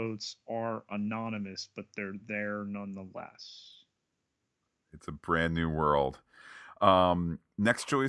are anonymous, but they're there nonetheless. It's a brand new world. Um, next choice